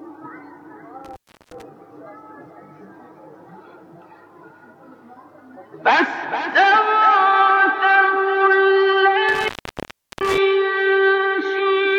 فاستوى